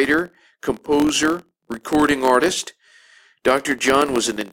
composer, recording artist. Dr. John was an